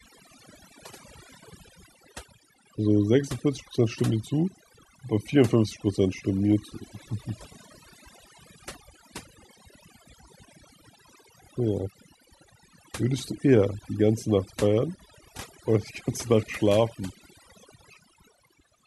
Also 46% stimmen dir zu, aber 54% stimmen mir zu. Ja. Würdest du eher die ganze Nacht feiern oder die ganze Nacht schlafen? Okay.